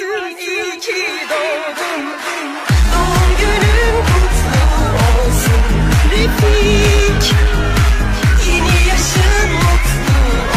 す。